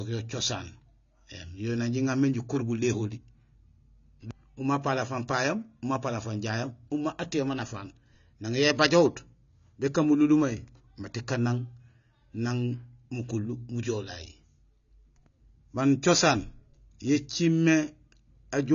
yo cosaan; yo nak jiŋamé jokulu guléholi; umé apaal afaan payoom, umé apaal afaan jayoom, úma atiyoom anafaan. Nang yo ébajohut, békaan mulunlumeey, mat kaan nang mukulu mujoolay. Baan cosaan yo écilmé ajoolee